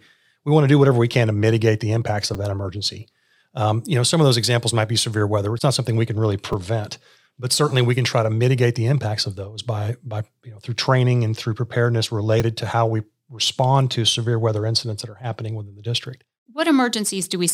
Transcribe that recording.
we want to do whatever we can to mitigate the impacts of that emergency. Um, you know, some of those examples might be severe weather. It's not something we can really prevent, but certainly we can try to mitigate the impacts of those by by you know through training and through preparedness related to how we respond to severe weather incidents that are happening within the district. What emergencies do we